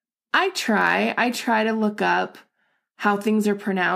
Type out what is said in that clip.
I try, I try to look up how things are pronounced.